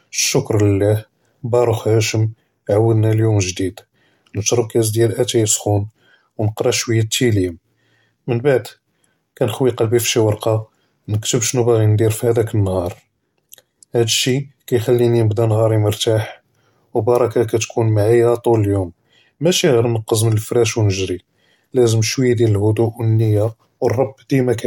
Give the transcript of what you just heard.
הַשְׁכַּר לֵלְהּ בָּרוּחְיֵשְם עָאוּנַא הַיּוֹם גְ'דִיד נִשְרַב קַאס דְיָאל אַטַאי סְחוּן וְנִקְרָא שְוַיָּה הַטִילִי מִנְבְעְד כַּנְחוּי קְלְבִּי פִי שִי וְרָקַה נַכְתְּב שְנוּ בָּאגִי נְדִיר פִהַדָאק הַנְּהַאר הַד שִי קַיְחַלִּינִי נְבְדָא נְהַארִי מְרְתַاح וּבְרָכָּה קִתְקוּן מְעַיַא טוֹל הַיּוֹם מְשִׁי גִ'ר נְזַק מִן הַפְרַאש וְנִגְרִי לָזֶם שְוַיָּה דְיָאל הַהֻדּוּ וְהַנִיַה וְהַרַב דִימַא